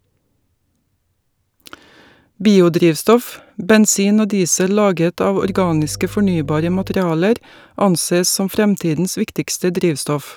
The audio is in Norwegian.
Biodrivstoff - bensin og diesel laget av organiske, fornybare materialer ansees som fremtidens viktigste drivstoff.